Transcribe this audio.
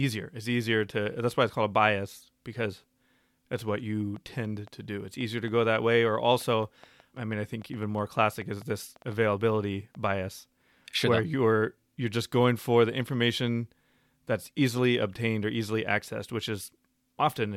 easier. It's easier to. That's why it's called a bias because that's what you tend to do. It's easier to go that way. Or also, I mean, I think even more classic is this availability bias. where you're you're just going for the information that's easily obtained or easily accessed, which is often